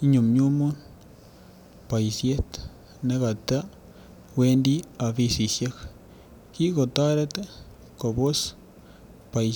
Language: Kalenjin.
inyumnyumun boishet nekotewendii offisiek. Kikotoret kobos boishet